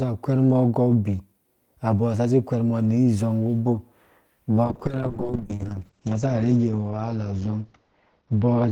saka kwerh mbɔ sasi kwerh mbɔ ani zɔng nũbou ba kwerh agou bĩ hĩ ngã za rhege wahala zong basi